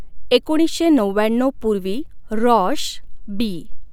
एकोणीसशे नवव्याण्णऊ पूर्वी, रॉष, बी.